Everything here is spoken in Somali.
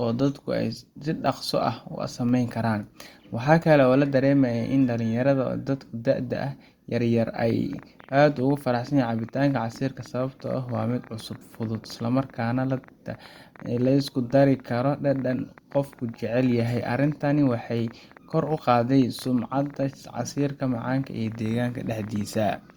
oo dadku so daqsi ah usameyn karaan. Waxa kale oo ladaremayaa dalin yarada oo dadka daada yaryar aad ugu faraxsanyahan cabitaanka casiirka sawabtoo ah wa mid cusub fudud Isla marka neh lisku dari karo dadan qofka jecelyahy . Arintani wexey kor uqaadey sumcada macaanka ee degaanka daxdiisa.